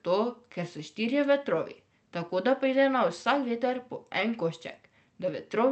ker so štirje vetrovi, tako da pride na vsak veter po en košček, da vetrovi